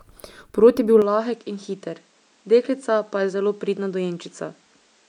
Porod je bil lahek in hiter, deklica pa je zelo pridna dojenčica.